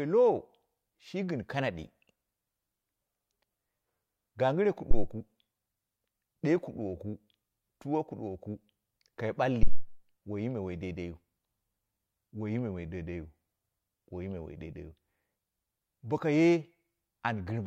lowo shi gɨn kandi, gangɨre ku duwaku, ɗee ku duwaku, tuwa ku duwaku kai balli waime wai dai- dai wu, bokaye an gɨrma,